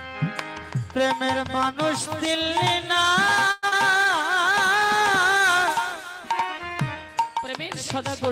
প্রেমের মানুষ দিল্লি না সদা